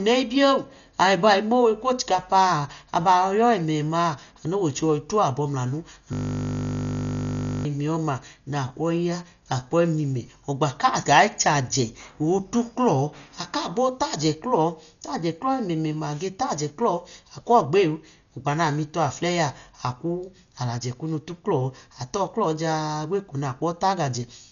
nwune ibiyon, abayi mowe kochikapa nayi yọ ẹmẹma bọ a, nocho yọyi tọ abọ mlanu miyọ ọma nakwoyi ya nakwoyi mi mẹ, ogba ka ga chajẹ orukelọ, aka gbo tayẹ klọ, tyẹ klọ ẹmẹmẹma abe taje klo̱, akwogba eyiwu, ọgba na mitọ, atọklo ja-a gbeko na kwoyi tajajẹ,